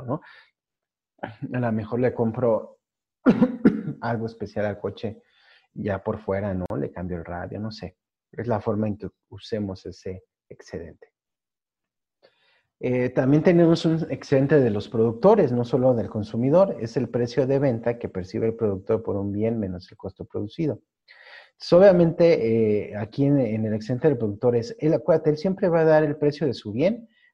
¿no? A lo mejor le compro algo especial al coche ya por fuera, ¿no? Le cambio el radio, no sé. Es la forma en que usemos ese excedente. Eh, también tenemos un excedente de los productores, no solo del consumidor, es el precio de venta que percibe el productor por un bien menos el costo producido. Entonces, obviamente, eh, aquí en, el excedente del productor es, él, siempre va a dar el precio de su bien